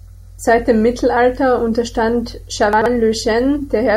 Seit dem Mittelalter unterstand Chavannes-le-Chêne der